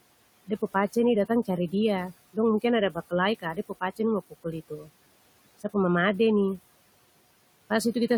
de pu pace ni datang cari dia dong mungkin ada bakalai kah de pu pace mo pukul itu, sa pu mamade ni, pas itu kita